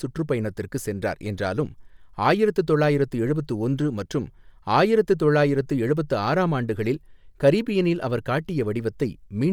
சுற்றுப்பயணத்திற்கு சென்றார் என்றாலும் ஆயிரத்து தொள்ளாயிரத்து எழுபத்து ஒன்று மற்றும் ஆயிரத்து தொள்ளாயிரத்து எழுபத்து ஆறாம் ஆண்டுகளில் கரீபியனில் அவர் காட்டிய வடிவத்தை